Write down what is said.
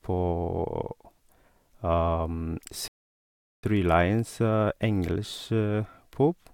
På Three Lions English Pub.